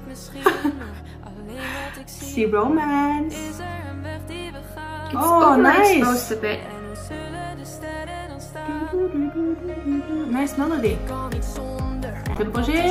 See romance. It's oh, nice. a bit. Nice melody. tempo shift.